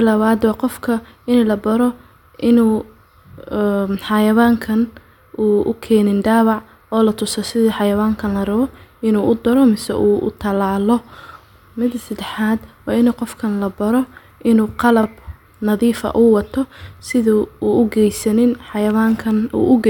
2 aad waa qofka in la baro inuu, aah, xayawaankan uuu u keenin daabac oo la tuso sidii xayawaankan la robo inuu u daroomiso uu u talaalo. Mida 3 aad waa inay qofkan la baro inuu qalab nadiifa uu wato siduu uu u geysanin xayawaankan uu u